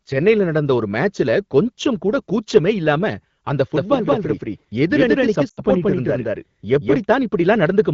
சென்னைல நடந்த ஒரு மேட்ச்ல கொஞ்சம் கூட கூச்சமே இல்லாம அந்த ஃபுட்பால் ரெஃப்ரீ எதிரணிக்கு சப்போர்ட் பண்ணிட்டு இருந்தாரு, எப்படித் தான் இப்படிலாம் நடந்துக்க